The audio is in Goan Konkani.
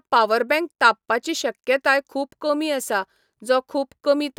पावर बँक तापपाची शक्यताय खूब कमी आसा जो खूब कमी